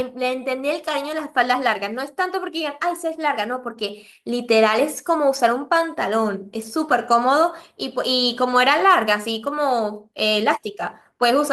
en- le entendí el cariño de las faldas largas. No es tanto porque digan, ay, esa es larga, no, porque literal es como usar un pantalón. Es súper cómodo y, po- y como era larga, así como eh, elástica, puedes usarlo